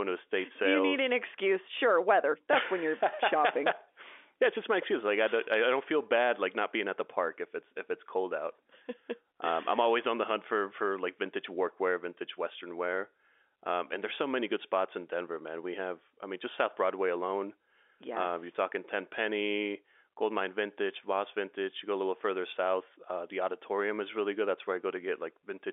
to estate sales. You need an excuse, sure. Weather. That's when you're shopping. Yeah, it's just my excuse. Like I don't, I don't feel bad like not being at the park if it's if it's cold out. Um, I'm always on the hunt for for like vintage workwear, vintage Western wear, um, and there's so many good spots in Denver, man. We have, I mean, just South Broadway alone. Um, yes, um, you're talking Ten Penny, Goldmine Vintage, Voss Vintage. You go a little further south, uh, the Oddemporium is really good. That's where I go to get like vintage